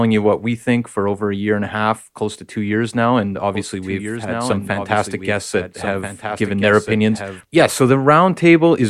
you what we think for over a year and a half, close to two years now. And obviously, we've had some fantastic guests that have given their opinions. Yeah, so the roundtable is